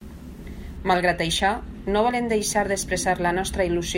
Malgrat això, no volem deixar d'expressar la nostra il·lusió